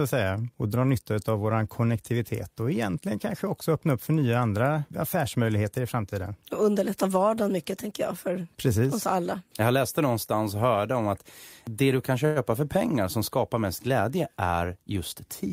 att säga och dra nytta av vår konnektivitet och egentligen kanske också öppna upp för nya andra affärsmöjligheter i framtiden. Och underlätta vardagen mycket tänker jag för Precis. oss alla. Jag läste någonstans och hörde om att det du kan köpa för pengar som skapar mest glädje är just tid